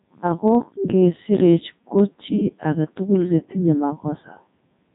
Ago nge sireech ko chi age tugul ne tinye makosa